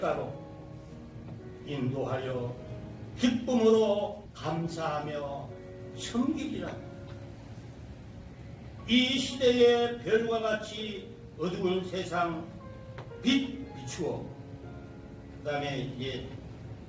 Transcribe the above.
인도하여 기쁨으로 감사하며 섬기리라. 이 시대의 별과 같이 어두운 세상 빛 비추어 그 다음에 이게